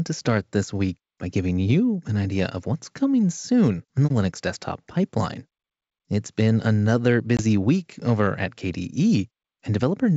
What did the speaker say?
to start this week by giving you an idea of what's coming soon in the Linux desktop pipeline. It's been another busy week over at KDE, and developer